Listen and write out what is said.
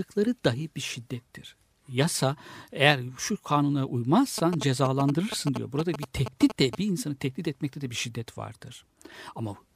dahi bir şiddettir yasa eğer şu kanuna uymazsan cezalandırırsın diyor. Burada bir tehdit de bir insanı tehdit etmekte de bir şiddet vardır. Ama